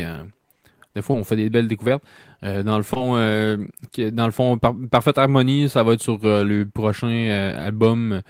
euh, des fois on fait des belles découvertes. Euh, dans le fond, dans le fond, Parfaite Harmonie, ça va être sur le prochain album